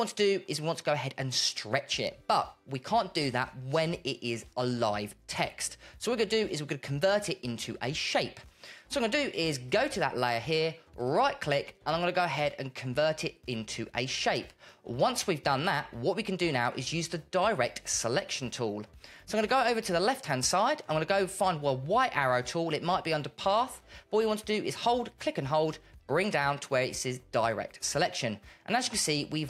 want to do is we want to go ahead and stretch it, but we can't do that when it is a live text. So what we're gonna do is we're gonna convert it into a shape. So I'm gonna do is go to that layer here, right click, and I'm gonna go ahead and convert it into a shape. Once we've done that, what we can do now is use the direct selection tool. So I'm gonna go over to the left-hand side, I'm gonna go find the white arrow tool, it might be under path. What you want to do is hold, click and hold, bring down to where it says direct selection. And as you can see, we've